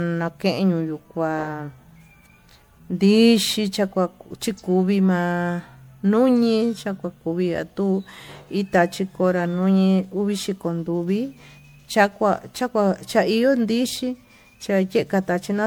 keñu kua ndixhi chakua kue chikumi ma'a, ñuñi chaka kuvii matu tachikora nuñi uvii chikon nduvii chakua chakua chaio ndixhii chaye kachina